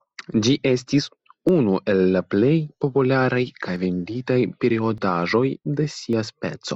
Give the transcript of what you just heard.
Ĝi estis unu el la plej popularaj kaj venditaj periodaĵoj de sia speco.